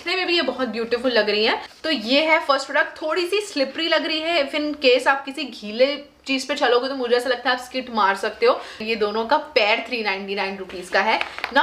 में भी ये बहुत ब्यूटीफुल तो लग रही है तो ये है फर्स्ट प्रोडक्ट थोड़ी सी स्लिपरी लग रही है इफ इन केस आप किसी घीले चीज़ पे चलोगे तो मुझे ऐसा लगता है आप स्किट मार सकते हो ये दोनों का पैर थ्री नाइनटी नाइन रुपीज़ का है ना